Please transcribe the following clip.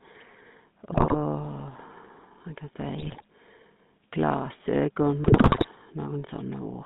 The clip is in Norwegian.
Og han kan si glasögon og noen sånne ord.